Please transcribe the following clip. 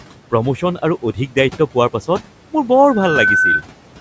Promotion আৰু অধিক দায়িত্ব পোৱাৰ পাছত মোৰ বৰ ভাল লাগিছিল।